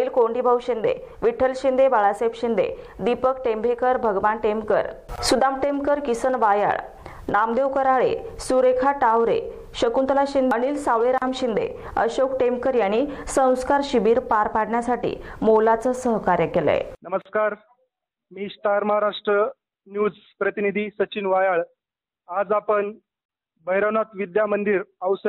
कोंडीभाऊ शिंदे विठ्ठल शिंदे बाळासाहेब शिंदे दीपक टेंभेकर भगवान टेमकर सुदाम टेमकर किसन वायाळ नामदेव कराळे सुरेखा टावरे शकुंतला शिंदे अनिल सावळेराम शिंदे अशोक टेमकर यांनी संस्कार शिबिर पार पाडण्यासाठी मोलाचं सहकार्य केलंय नमस्कार मी स्टार महाराष्ट्र न्यूज प्रतिनिधी सचिन वायाळ आज आपण भैरवनाथ विद्या मंदिर अवसरी